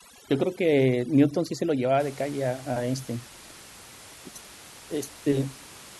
yo creo que Newton sí se lo llevaba de calle a, a Einstein. Este,